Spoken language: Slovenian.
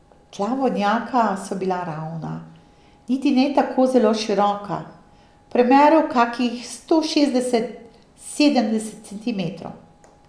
Tla vodnjaka so bila ravna, niti ne tako zelo široka, v premeru kakih sto šestdeset, sedemdeset centimetrov.